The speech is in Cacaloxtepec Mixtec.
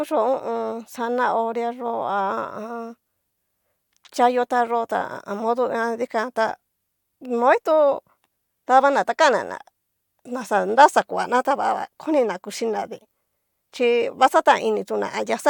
ho o on. zanahoria yo'o ha a an. chayota yo'o ta modo nguan dikan tá noi tu nadana tá kanná ná naxanra xakuana tavava konina kuchina deen, chí vaxataninituna a nria xan